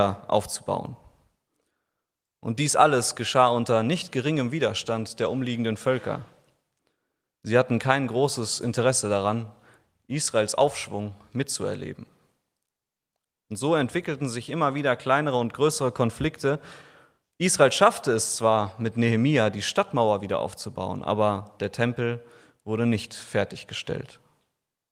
wieder aufzubauen. Und dies alles geschah unter nicht geringem Widerstand der umliegenden Völker. Sie hatten kein großes Interesse daran, Israels Aufschwung mitzuerleben. Und so entwickelten sich immer wieder kleinere und größere Konflikte, Israel schaffte es zwar mit Nehemia, die Stadtmauer wieder aufzubauen, aber der Tempel wurde nicht fertiggestellt.